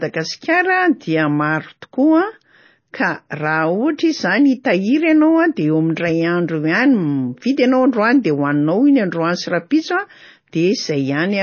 Madagasikara dia maro tokoa ka raha ohatra izy zany ka hitahiry ianao a de eo amin'ndray andro eo ihany, m- mividy ianao androany de hohaninao iny androany sy rapitso a de zay ihany